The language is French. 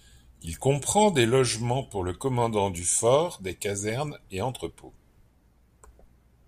Il comprend des logements pour le commandant du fort, des casernes et entrepôts.